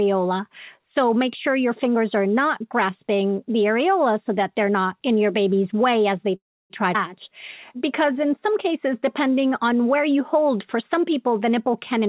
areola. So make sure your fingers are not grasping the areola so that they're not in your baby's way as they try to latch. Because in some cases, depending on where you hold, for some people, the nipple can